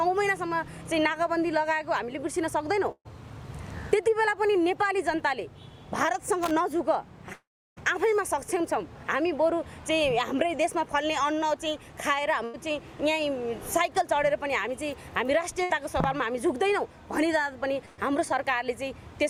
नौ महिनासम्म चाहिँ नाकाबन्दी लगाएको हामीले बिर्सिन सक्दैनौँ त्यति बेला पनि नेपाली जनताले भारतसँग नझुक आफैमा सक्षम छौँ हामी बरु चाहिँ हाम्रै देशमा फल्ने अन्न चाहिँ खाएर हाम्रो चाहिँ यहीँ साइकल चढेर पनि हामी चाहिँ हामी राष्ट्रियताको सवालमा हामी झुक्दैनौँ भनिरहँदा पनि हाम्रो सरकारले चाहिँ